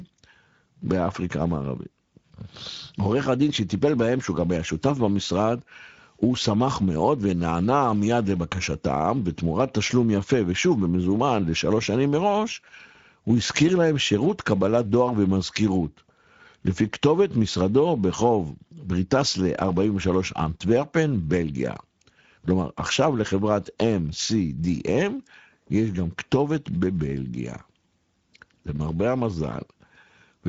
באפריקה המערבית. עורך הדין שטיפל בהם, שהוא גם היה שותף במשרד, הוא שמח מאוד ונענה מיד לבקשתם, ותמורת תשלום יפה ושוב במזומן לשלוש שנים מראש, הוא הזכיר להם שירות קבלת דואר ומזכירות. לפי כתובת משרדו ברחוב ל 43 אנטוורפן, בלגיה. כלומר, עכשיו לחברת MCDM יש גם כתובת בבלגיה. למרבה המזל,